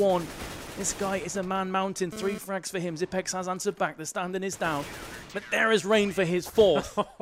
one. This guy is a man mountain. Three frags for him. Xyp9x has answered back. The standing is down. But there is Rain for his fourth.